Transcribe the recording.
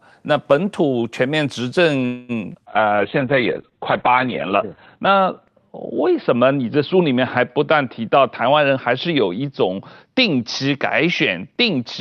那本土全面执政呃，现在也快八年了，那。为什么你这书里面还不但提到台湾人还是有一种定期改选、定期